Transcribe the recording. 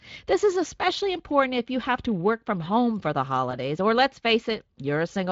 This is especially important if you have to work from home for the holidays, or let's face it, you're a single